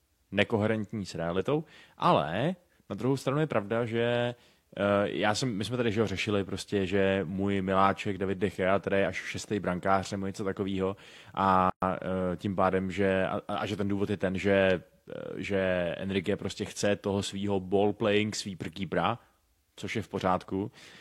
nekoherentní s realitou, ale na druhou stranu je pravda, že eh, já jsem, my jsme tady že ho řešili prostě, že můj miláček David De Gea, tady je až šestý brankář nebo něco takového a eh, tím pádem, že, a, a že ten důvod je ten, že, eh, že Enrique prostě chce toho svého ball playing sweeperkeepera, což je v pořádku.